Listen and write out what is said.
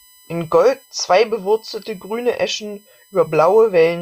"In Gold zwei bewurzelte grüne Eschen über blauen